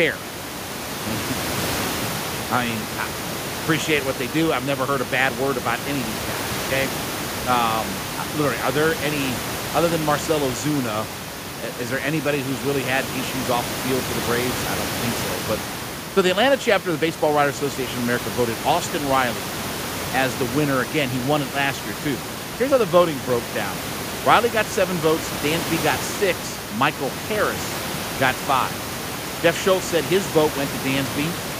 care. I mean, I appreciate what they do. I've never heard a bad word about any of these guys, okay? Um, literally, are there any, other than Marcell Ozuna, is there anybody who's really had issues off the field for the Braves? I don't think so. But so the Atlanta chapter of the Baseball Writers Association of America voted Austin Riley – as the winner again. He won it last year, too. Here's how the voting broke down Riley got seven votes, Dansby got six, Michael Harris got five. Jeff Schultz said his vote went to Dansby.